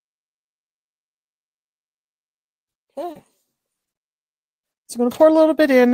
Okay. So I'm going to pour a little bit in,